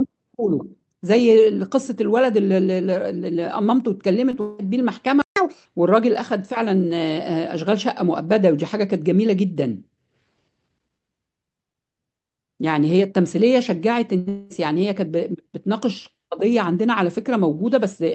يقولوا زي قصة الولد اللي, اللي اللي أمامته اتكلمت بيه المحكمة و... والراجل أخد فعلا آه، آه، أشغال شقة مؤبدة ودي حاجة كانت جميلة جدا يعني هي التمثيلية شجعت الناس يعني هي كانت ب- بتناقش قضية عندنا على فكرة موجودة بس